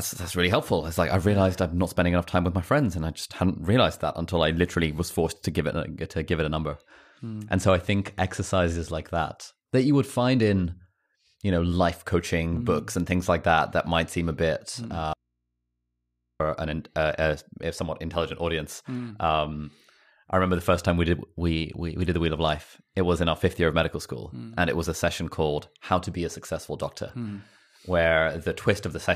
that's really helpful. It's like I realized I'm not spending enough time with my friends, and I just hadn't realized that until I literally was forced to give it a, to give it a number. Mm. And so I think exercises like that that you would find in you know life coaching mm. books and things like that that might seem a bit mm. uh, for an uh, a somewhat intelligent audience. Hmm. Um, I remember the first time we did we, we we did the Wheel of Life. It was in our fifth year of medical school, hmm. and it was a session called "How to Be a Successful Doctor." Hmm where the twist of the